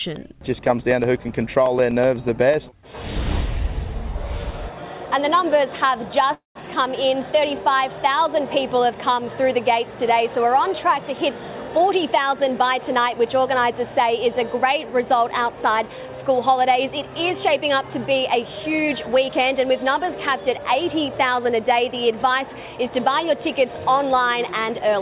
Just comes down to who can control their nerves the best. And the numbers have just come in. 35,000 people have come through the gates today. So we're on track to hit 40,000 by tonight, which organisers say is a great result outside school holidays. It is shaping up to be a huge weekend, and with numbers capped at 80,000 a day, the advice is to buy your tickets online and early.